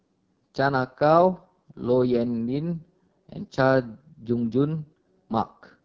Chan Ah Kow Low Yen Ling and Chay Jung Jun Mark